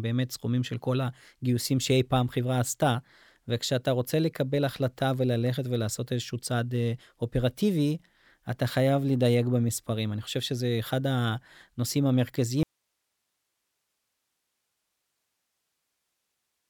באמת סכומים של כל הגיוסים שאי פעם חברה עשתה. וכשאתה רוצה לקבל החלטה וללכת ולעשות איזשהו צעד אה, אופרטיבי, אתה חייב לדייק במספרים. אני חושב שזה אחד הנושאים המרכזיים